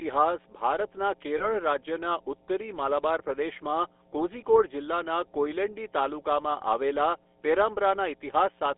ઇતિહાસ ભારતના કેરળ રાજ્યના ઉત્તરી માલાબાર પ્રદેશમાં કોઝિકોડ જિલ્લાના કોયિલેન્ડી તાલુકામાં આવેલા પેરામ્બ્રાના ઇતિહાસ સાથે